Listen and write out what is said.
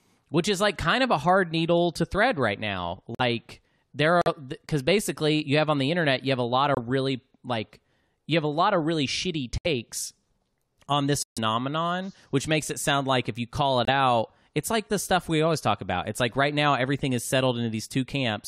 which is like kind of a hard needle to thread right now. Like there are because basically you have on the internet you have a lot of really like you have a lot of really shitty takes on this phenomenon, which makes it sound like if you call it out. It's like the stuff we always talk about. It's like right now everything is settled into these two camps